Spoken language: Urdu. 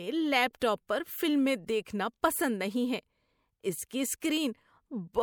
لیپ ٹاپ پر فلمیں دیکھنا پسند نہیں ہے۔ اس کی اسکرین